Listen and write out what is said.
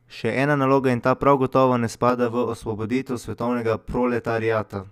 Še ena naloga, in ta prav gotovo ne spada v osvoboditev svetovnega proletariata.